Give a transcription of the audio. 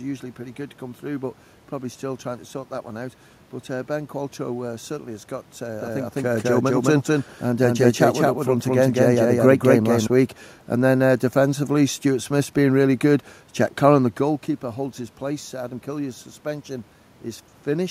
usually pretty good to come through, but probably still trying to sort that one out. But uh, Ben Qualtrough uh, certainly has got, I think, Joe Middleton and Jay Chatwood up front again. Jay had a great game last week, and then defensively, Stuart Smith's been really good. Jack Curran, the goalkeeper, holds his place. Adam Killia's suspension is finished,